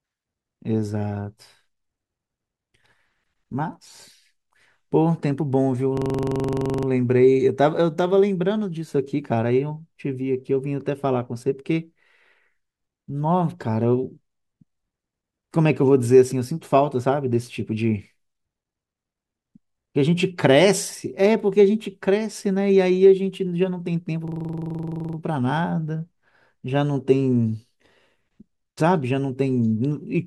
Exato. Mas, pô, um tempo bom, viu? Lembrei. Eu tava, eu tava lembrando disso aqui, cara. Aí eu te vi aqui, eu vim até falar com você, porque, não, cara, eu, como é que eu vou dizer assim? Eu sinto falta, sabe? Desse tipo de. Que a gente cresce. É, porque a gente cresce, né? E aí a gente já não tem tempo pra nada, já não tem. Sabe? Já não tem. E